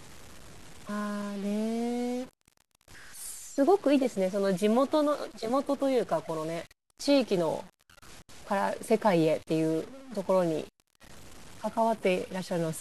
ああねー。すごくいいですね。その地元の、地元というか、このね、地域のから世界へっていうところに関わっていらっしゃるのはす